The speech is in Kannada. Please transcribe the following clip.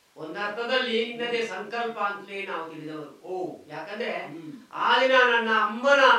ಒಂದರ್ಥದಲ್ಲಿ ನಿನ್ನದೇ ಸಂಕಲ್ಪ ಅಂತಲೇ ನಾವು ತಿಳಿದವರು ಓ ಯಾಕಂದ್ರೆ ಆ ದಿನ ನನ್ನ ಅಮ್ಮನ